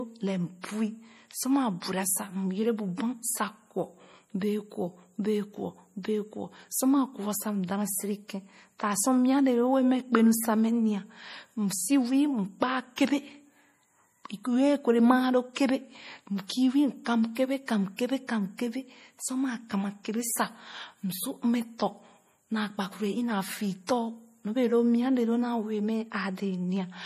lɛɛ m bui sor maa bura sa m yere bu bamh sa kwɔ bee kwɔ bee kwɔ bee kwɔ sor maa kwɔ ah sa m dana sere kèn fanh sor mia le loo bee mɛ kpè nu sa bee mɛ nyia m si wii m kpaa kɛbɛɛ m bee kure maa lo kɛbɛɛ m kii wii m kam kɛbɛɛ kam kɛbɛɛ kam kɛbɛɛ sor maa ka ma kɛbɛɛ sa m su mɛ tɔ̃ na akpakpuru eeh ina fii tor nor bee loo nwa le loo naa wɛɛ mɛ aa dee nyia